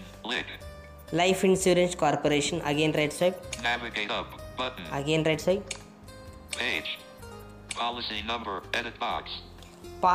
life insurance corporation again right swipe again right swipe page policy number edit box